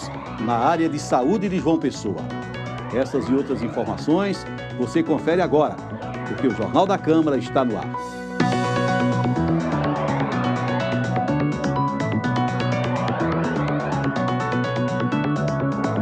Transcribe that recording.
na área de saúde de João Pessoa. Essas e outras informações você confere agora, porque o Jornal da Câmara está no ar.